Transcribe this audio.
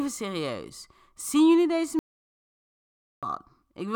serieus. Zien jullie deze wat? Ik wil